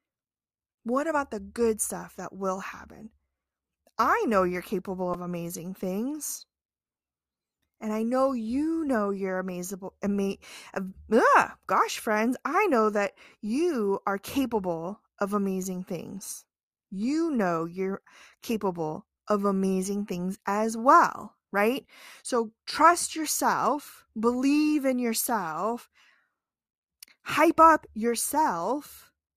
What about the good stuff that will happen? I know you're capable of amazing things. And I know you know you're amazing. Ama- gosh, friends, I know that you are capable of amazing things. You know you're capable of amazing things as well, right? So trust yourself, believe in yourself, hype up yourself